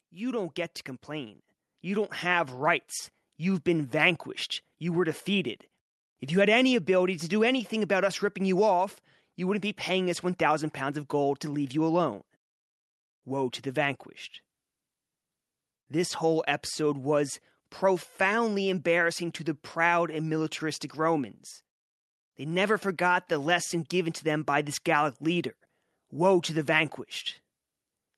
you don't get to complain. You don't have rights. You've been vanquished. You were defeated. If you had any ability to do anything about us ripping you off, you wouldn't be paying us 1,000 pounds of gold to leave you alone. Woe to the vanquished. This whole episode was profoundly embarrassing to the proud and militaristic Romans. They never forgot the lesson given to them by this Gallic leader Woe to the vanquished.